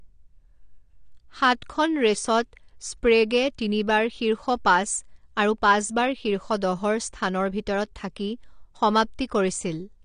সাতখন ৰেচত স্প্ৰেগে তিনিবাৰ শীৰ্ষ পাঁচ আৰু পাঁচবাৰ শীৰ্ষ দহৰ স্থানৰ ভিতৰত থাকি সমাপ্তি কৰিছিল।